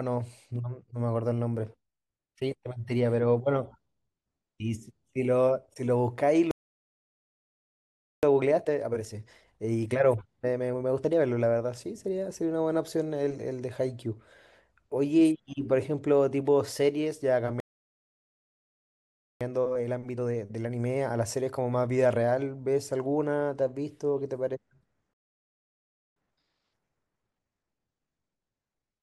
no, no, no me acuerdo el nombre. Sí, te mentiría, pero bueno, y si, si lo, si lo buscáis y lo googleaste, aparece. Y claro, me, me- me gustaría verlo, la verdad, sí, sería, sería una buena opción el, el de Haikyuu. Oye, y por ejemplo, tipo series, ya cambiando el ámbito de- del anime a las series como más vida real, ¿ves alguna? ¿Te has visto? ¿Qué te parece?